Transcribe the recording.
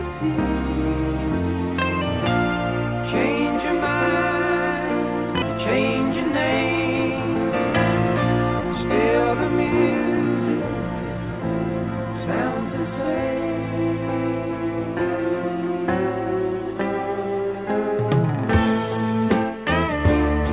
to say